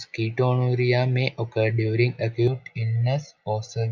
ketonuria may occur during acute illness or severe